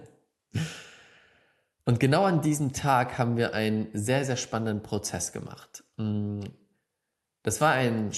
und genau an diesem Tag haben wir einen sehr, sehr spannenden Prozess gemacht. Mm, das war ein